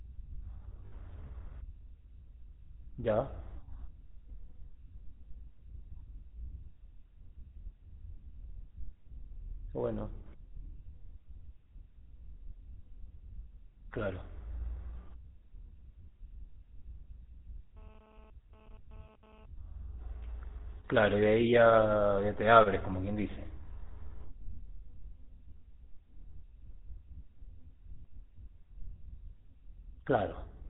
Ya, bueno, claro. Claro, y de ahí ya, ya te abres, como quien dice. Claro.